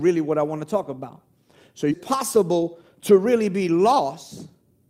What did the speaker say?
really what I want to talk about. So you it possible to really be lost?